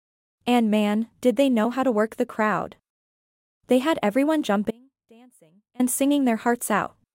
And man, did they know how to work the crowd! They had everyone jumping, and singing their hearts out